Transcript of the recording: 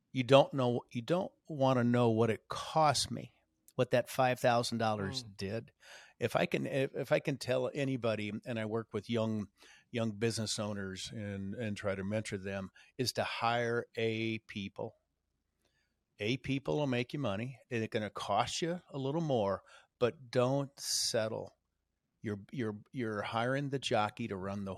You don't know you don't want to know what it cost me, what that five thousand dollars mm. did. If I can if, if I can tell anybody, and I work with young young business owners and and try to mentor them, is to hire a people. A people will make you money. It's going to cost you a little more, but don't settle. You're you're you're hiring the jockey to run the